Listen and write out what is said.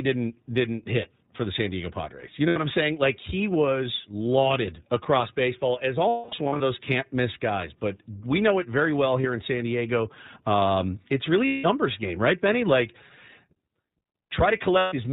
didn't didn't hit for the San Diego Padres. You know what I'm saying? Like he was lauded across baseball as almost one of those can't miss guys, but we know it very well here in San Diego. Um, it's really numbers game, right, Benny? Like try to collect as